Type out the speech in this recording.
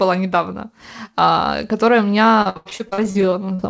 была недавно, а, которая меня вообще поразила на